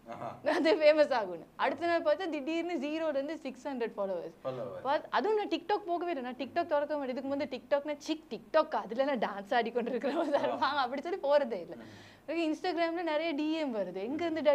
அது ஃபேமஸ் ஆகும்னு அடுத்த நாள் பார்த்தா திடீர்னு இருந்து சிக்ஸ் ஹண்ட்ரட் ஃபாலோவர்ஸ் அதுவும் நான் டிக்டாக் போகவே இல்லை நான் டிக்டாக் திறக்க மாட்டேன் இதுக்கு முந்தைய டிக்டாக்னா சிக் டிக்டாக் அதில் நான் டான்ஸ் ஆடிக்கொண்டு இருக்கிறவங்க வாங்க அப்படி சொல்லி போகிறதே இல்லை இன்ஸ்டாகிராமில் நிறைய டிஎம் வருது எங்கேருந்துடா